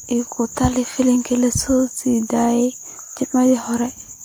igu tali filim la sii daayay Jimcihii hore